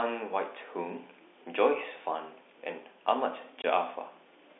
Phan Wait Hong Joyce fan and Ahmad Jaafar